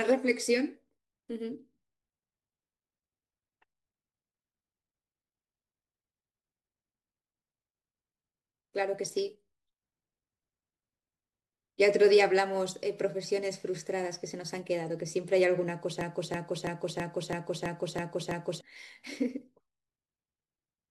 reflexión. Ujú, Claro que sí. Ya otro día hablamos eh, profesiones frustradas que se nos han quedado, que siempre hay alguna cosa